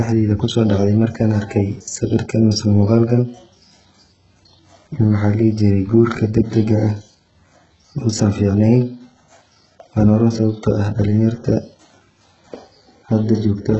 maskaxdey kuso dhacday markan arkan arkay sawirkan mise muqalkan ini maxa ladhihi jiray gurka degdega ah Usan ficneyn, wana run sababto eh dhalin yarta hada jogta